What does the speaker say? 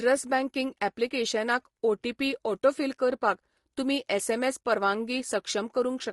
banking ऍप्लिकेशनाक OTP autofill करपाक तुमी एसएमएस परवांगी सक्षम करूंक